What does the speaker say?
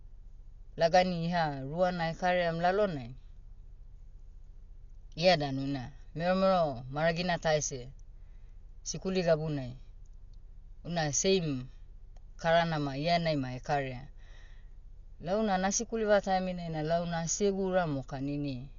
Lagani iha ruana karaiam lalonai, ia danu na, meromero maragina ta ese, sikuli gabunai, una same, karana ma ia enai ma karaia. Launa nasikuliva taiminai na launa asi egu ura mokan ini-